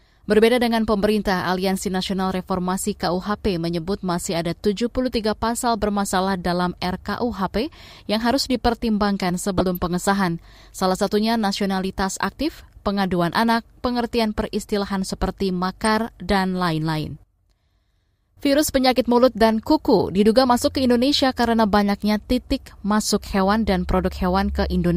Berbeda dengan pemerintah, Aliansi Nasional Reformasi KUHP menyebut masih ada 73 pasal bermasalah dalam RKUHP yang harus dipertimbangkan sebelum pengesahan. Salah satunya nasionalitas aktif, pengaduan anak, pengertian peristilahan seperti makar, dan lain-lain. Virus penyakit mulut dan kuku diduga masuk ke Indonesia karena banyaknya titik masuk hewan dan produk hewan ke